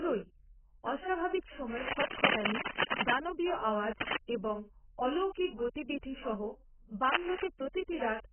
অস্বাভাবিক সময়ে খটখটানি, দানবীয় আওয়াজ এবং অলৌকিক গতিবিধি সহ বাংলোতে প্রতিটি রাত